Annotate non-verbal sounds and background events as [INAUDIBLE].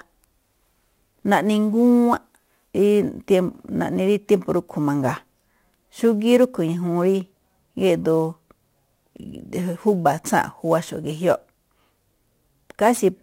naꞌne ngúwán rí [HESITATION] naꞌne rí tiémpo̱ rúꞌkhue̱n mangaa, xúgíí rúꞌkhue̱n ñajuun rí géꞌdoo [HESITATION] júba̱ tsáa̱nꞌ juwaxo̱ꞌ ge̱jioꞌ, kási̱